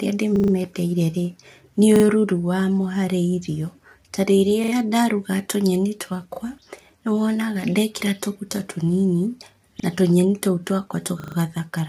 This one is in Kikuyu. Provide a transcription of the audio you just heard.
kĩrĩa ndĩmendeire-rĩ, nĩ ũruru wamo harĩ irio. Ta rĩrĩa ndaruga tũnyeni twakwa, nĩwonaga ndekĩra tũguta tũnini na tũnyeni tũu twakwa tũgathakara